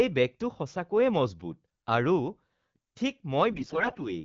এই বেগটো সঁচাকৈয়ে মজবুত আৰু ঠিক মই বিচৰাটোৱেই